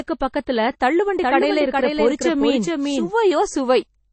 பக்கத்துல தள்ளுவண்டி கடையில இருக்கிற பொறிச்ச மீன் சுவையோ சுவை.